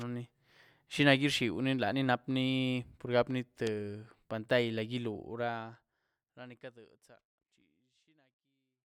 ¿Xinagí rzhíeuní? Laní nap´ní pur gap´ní tïé pantagyí lad gyílüra raní cadyedzá, chi chigac´gí-chinac´gí